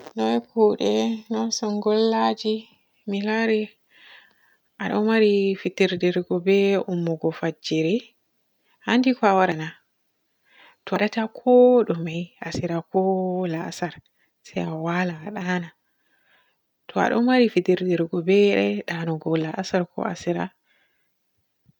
noy kuude? noy sugullaji? mi laari a ɗo maari fitirdirgo be ommugo fajjiri. A anndi ko a waada na. Ta waadata kooɗume asira ko la'asar se a waala a ndaana, to aɗo mari fitirdirgo be ndanugo la'asar ko asira